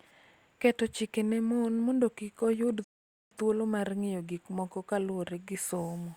Keto chike ne mon mondo kik oyud thuolo mar ng�iyo gik moko kaluwore gi somo.